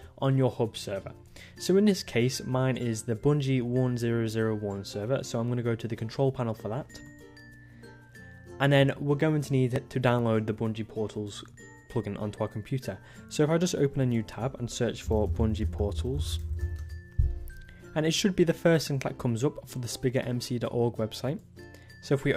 on your hub server. So in this case, mine is the Bungee 1001 server, so I'm going to go to the control panel for that. And then we're going to need to download the Bungee Portals plugin onto our computer. So if I just open a new tab and search for Bungee Portals, and it should be the first thing that comes up for the spigotmc.org website. So if we